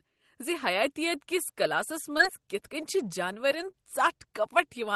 ز حیاتیات کس کلاسس منٛز کتھ کٔنۍ چھ جانورن ژٹھ کپٹھ یوان